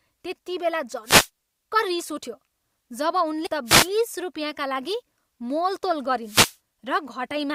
त्यतिबेला झनक्क रिस उठ्यो जब उनले बिस रुपिँयाका लागि मोलतोल गरिन् र घटाइमागिन्।